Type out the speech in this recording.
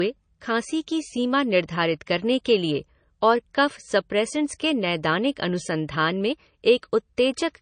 हुए खाँसी की सीमा निर्धारित करने के लिए और कफ सप्रेसेंट्स के नैदानिक अनुसंधान में एक उत्तेजक